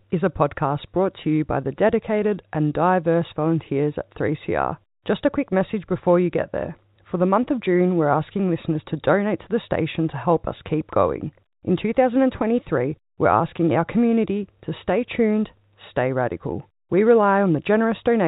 is a podcast brought to you by the dedicated and diverse volunteers at 3CR. Just a quick message before you get there. For the month of June, we're asking listeners to donate to the station to help us keep going. In 2023, we're asking our community to stay tuned, stay radical. We rely on the generous